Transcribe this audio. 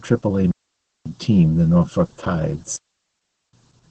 Triple-A league team, the Norfolk Tides.